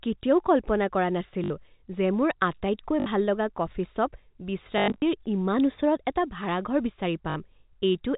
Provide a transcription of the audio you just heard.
কেতিয়াও কল্পনা কৰা নাছিলো যে মোৰ আটাইতকৈ ভাল লগা কফি শ্বপ বিশ্ৰান্তিৰ ইমান ওচৰত এটা ভাৰাঘৰ বিচাৰি পাম। এইটো